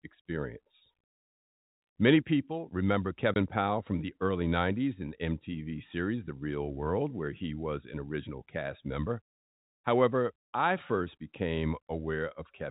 experience. Many people remember Kevin Powell from the early 90s in MTV series The Real World, where he was an original cast member. However, I first became aware of